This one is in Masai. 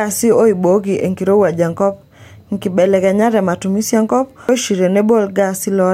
oibooki enkorowuaj enkop, nkibelekenyat ematumisi enkop, mpuruoishi tenebo ilgaasi